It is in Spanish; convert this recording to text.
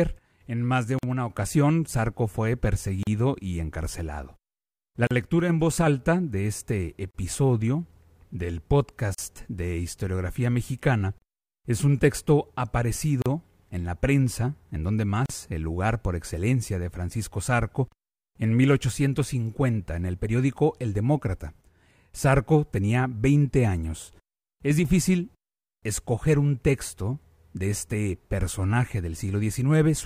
En más de una ocasión, Sarco fue perseguido y encarcelado. La lectura en voz alta de este episodio del podcast de historiografía mexicana es un texto aparecido en la prensa, en donde más, el lugar por excelencia de Francisco Sarco, en 1850, en el periódico El Demócrata, Sarco tenía 20 años. Es difícil escoger un texto de este personaje del siglo XIX.